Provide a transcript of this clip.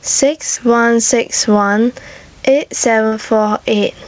six one six one eight seven four eight